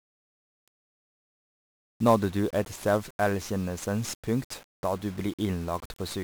- Nådde du et selverkjennelsens punkt da du ble innlagt på